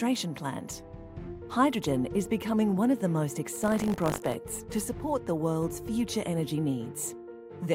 plant. Hydrogen is becoming one of the most exciting prospects to support the world's future energy needs. There